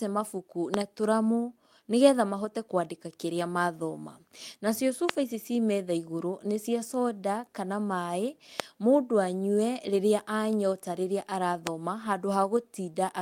mabuku na tũramu nĩgetha mahote kwandĩka kĩrĩa mathoma. Nacio cuba ici ciĩ metha igũrũ nĩ cia soda kana maaĩ, mũndũ anyue rĩrĩa anyota rĩrĩa arathoma handũ ha gũtinda